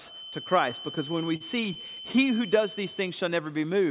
to Christ. Because when we see he who does these things shall never be moved,